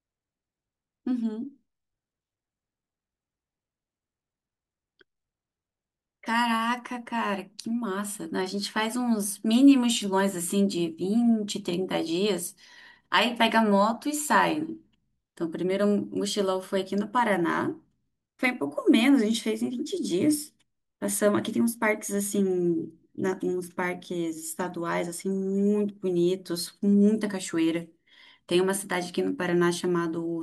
Uhum. Caraca, cara, que massa. né? A gente faz uns mini mochilões assim de 20, 30 dias, aí pega a moto e sai. né? Então, o primeiro mochilão foi aqui no Paraná. Foi um pouco menos, a gente fez em 20 dias. Passamos, aqui tem uns parques assim, na- uns parques estaduais assim muito bonitos, com muita cachoeira. Tem uma cidade aqui no Paraná chamada